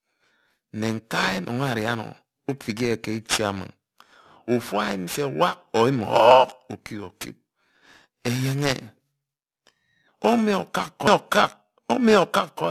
nne-kae nnon ari áno ofik ye ka echi amin̄g ofu a yim se wāb oyim se huh. oki otip eyenghe omē okak oko okak ọmē okak ka